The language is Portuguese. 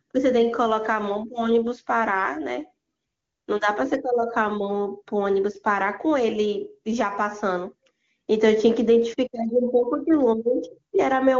Porque você tem que colocar a mão pro ônibus parar, né? Não dá pra você colocar a mão pro ônibus parar com ele já passando. Então eu tinha que identificar de um pouco de longe se era meu